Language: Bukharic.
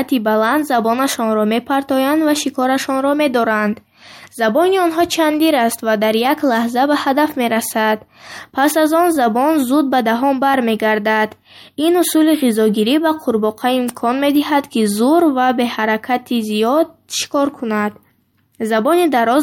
баланд забонашонро мепартоянд ва шикорашонро медоранд. Забони онҳо чандир аст ва дар як лаҳза ба ҳадаф мерасад. Пас аз он, забон зуд ба даҳон бармегардад. Ин усули ғизогирӣ ба қурбоққа имкон медиҳад, ки зуд ва бе ҳаракати зиёд шикор кунад. Забони дароз